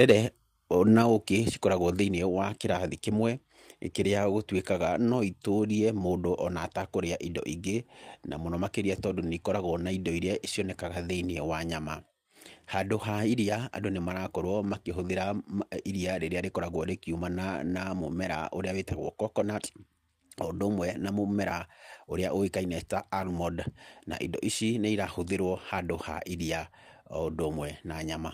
terere na ũũkĩ cikoragwo thĩiniĩ wa kĩrathi kĩmwe, kĩrĩa gũtuĩkaga no itũrie mũndũ ona atakũrĩa indo ingĩ na mũno makĩria, tondũ nĩ ikoragwo na indo iria cionekaga thĩ-inĩ wa nyama. Handũ ha iria, andũ nĩ marakorwo makĩhũthĩra iria rĩrĩa rĩkoragwo rĩkiumana na mũmera ũrĩa wĩtagwo coconut, o ũndũ ũmwe na mũmera ũrĩa ũĩkaine ta almond, na indo ici nĩ irahũthĩrwo handũ ha iria o ũndũ ũmwe na nyama.